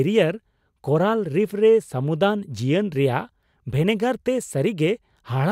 barrier coral reef ᱨᱮ ᱥᱟᱹᱢᱩᱫᱟᱱ ᱡᱤᱭᱚᱱ ᱨᱮᱭᱟᱜ ᱵᱷᱮᱱᱮᱜᱟᱨ ᱛᱮ ᱥᱟᱹᱨᱤᱜᱮᱭ ᱦᱟᱦᱟᱲᱟᱜ